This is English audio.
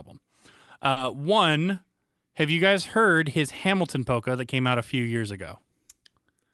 album. Uh, one, have you guys heard his Hamilton polka that came out a few years ago?